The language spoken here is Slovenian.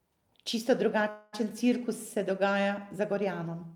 Čisto drugačen cirkus se dogaja Zagorjanom.